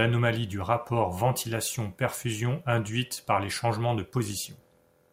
d'anomalies du rapport ventilation perfusion induites par les changements de position.